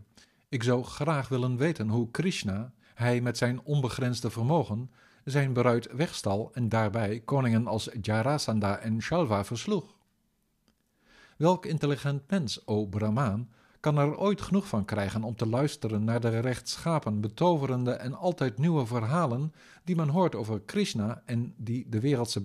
ik zou graag willen weten hoe Krishna, hij met zijn onbegrensde vermogen, zijn bruid wegstal en daarbij koningen als Jarasandha en Shalva versloeg. Welk intelligent mens, o Brahmaan, kan er ooit genoeg van krijgen om te luisteren naar de rechtschapen, betoverende en altijd nieuwe verhalen die men hoort over Krishna en die de wereldse